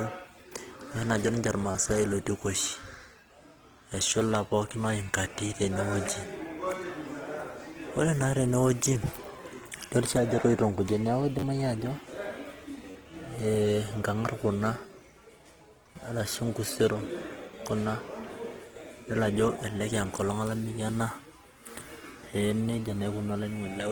Kuna najo irmasai eloitikoshi eshula oinkatin ore naa tenewueji edol Ajo etoito nkijit neeku edimai naa nkongat Kuna ashu nkuseron Kuna edol Ajo elelek aa enkolog olamei ena